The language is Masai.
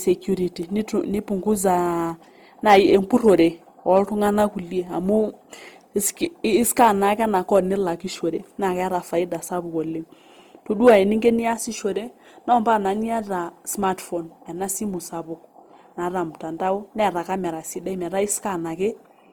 insecurity nitu nipunguza uh naai empurrore naai oh oltung'anak kulie amu iski iskan naake ena code nilakishore naa keeta faida sapuk oleng todua eninko eniasishore naa ompaka naa niata smartphone ena simu sapuk naata mtandao neeta camera sidai metaa iskan ake